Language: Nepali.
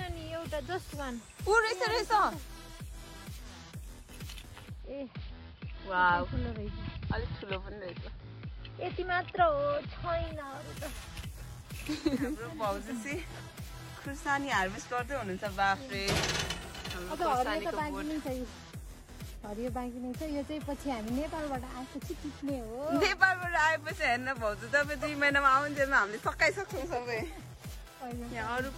नि एउटा जस्ट वान रहेछ रहेछ ए ठुलो रहेछ अलिक ठुलो पनि रहेछ यति मात्र हो छैन अरू त हाम्रो भाउजू चाहिँ खुर्सानी हार्भेस्ट गर्दै हुनुहुन्छ बाफ्रे हरियो बाँकी नै छ यो चाहिँ पछि हामी नेपालबाट आएपछि टिप्ने हो नेपालबाट आएपछि हेर्न भाउजू तपाईँ दुई महिनामा आउनु आउन्जेलमा हामीले सकाइसक्छौँ सबै यहाँ अरू